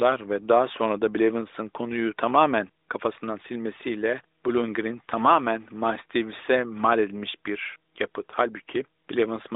ve daha sonra da Blevins'ın konuyu tamamen kafasından silmesiyle Blumengreen tamamen Miles Davis'e mal edilmiş bir yapıt. Halbuki Blevins